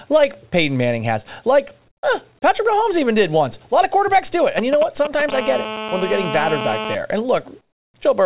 like Peyton Manning has, like Huh, Patrick Mahomes even did once. A lot of quarterbacks do it. And you know what? Sometimes I get it when they're getting battered back there. And look, Joe Burrow